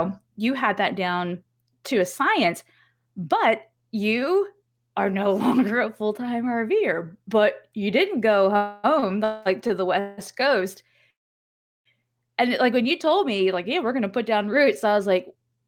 know, you had that down to a science, but you are no longer a full time RVer, but you didn't go home like to the West Coast. And like when you told me, like, yeah, we're going to put down roots, I was like,